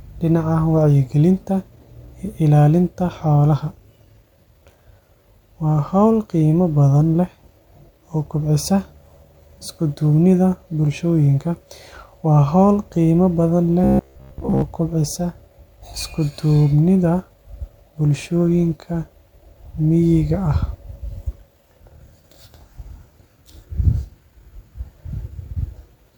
caafimaadka guud iyo horumarka bulshada. Waxaa muhiim ah in qof walba uu gacan ka geysto hawshan si aan u helno bulsho caafimaad leh